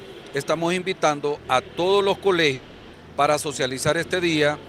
estamos invitando a todos los colegios para socializar este día